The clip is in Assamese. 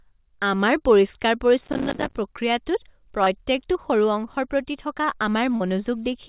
আমাৰ পৰিষ্কাৰ পৰিচ্ছন্নতা প্ৰক্ৰিয়াটোত প্ৰত্যেকটো সৰু অংশৰ প্ৰতি থকা আমাৰ মনোযোগ দেখি